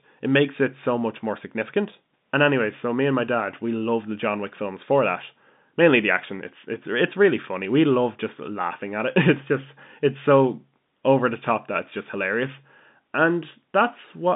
it makes it so much more significant. And anyways, so me and my dad, we love the John Wick films for that mainly the action. It's it's it's really funny. We love just laughing at it. It's just it's so over the top that it's just hilarious. And that's what